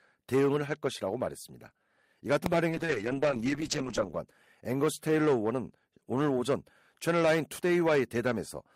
대응을 할 것이라고 말했습니다. 이 같은 발행에 대해 연방 예비재무장관 앵거스 테일러 의원은 오늘 오전 채널라인 투데이와의 대담에서